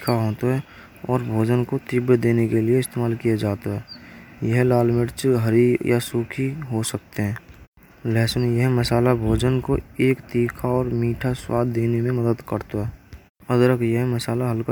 होता है और भोजन को दिव्य। देने के लिए इस्तेमाल किया जाता है। यह लाल हरी या सूखी हो सकते हैं। लहसुन नहीं है मसाला भोजन को एक्टिक और मीठा स्वाद देने में मदद करता है। अगर अब ये है मसाला